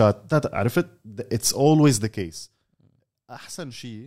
شات عرفت اتس اولويز ذا كيس احسن شيء